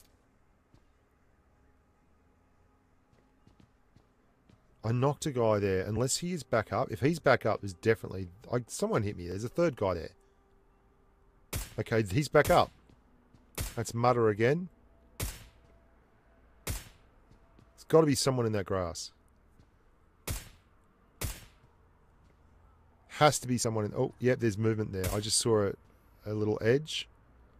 I knocked a guy there. Unless he is back up. If he's back up, there's definitely... I, someone hit me. There's a third guy there. Okay, he's back up. That's Mutter again. There's got to be someone in that grass. Has to be someone in... Oh, yep, there's movement there. I just saw a, a little edge.